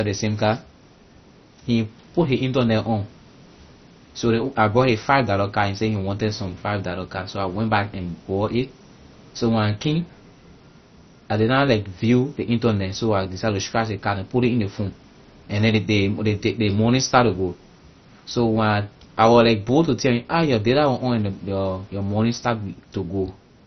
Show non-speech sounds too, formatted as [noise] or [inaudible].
ley sim card, he put his internet on so ley I brought his five dollars card he say he wanted some five dollars card so I went back and bought it. so when I came, I did not like view the internet so I decided to scratch the card and put it in the phone and then ley ley ley start to go so when I was like bold to tell him [hesitation] your data was on and your money start to go